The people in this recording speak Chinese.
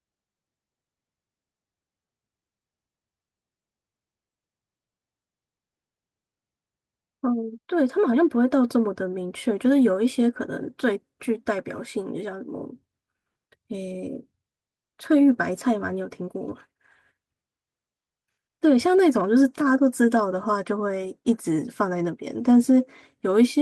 嗯，对，他们好像不会到这么的明确，就是有一些可能最具代表性，就像什么，诶，翠玉白菜嘛，你有听过吗？对，像那种就是大家都知道的话，就会一直放在那边。但是有一些